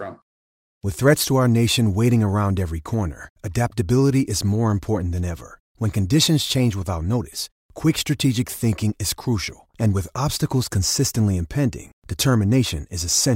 With threats to our nation waiting around every corner, adaptability is more important than ever. When conditions change without notice, quick strategic thinking is crucial. And with obstacles consistently impending, determination is essential